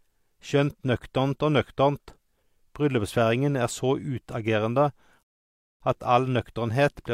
Skjønt nøkternt og nøkternt - bryllupsfeiringen er så utagerende at all nøkternhet